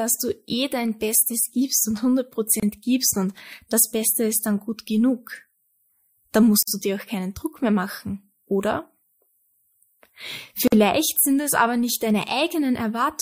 dass du eh dein Bestes gibst und 100% gibst und das Beste ist dann gut genug, dann musst du dir auch keinen Druck mehr machen, oder? Vielleicht sind es aber nicht deine eigenen